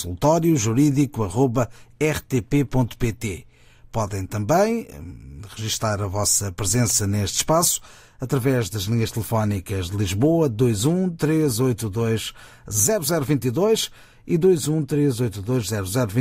consultóriojurídico.rtp.pt Podem também hum, registrar a vossa presença neste espaço através das linhas telefónicas de Lisboa 21 382 0022 e 21 382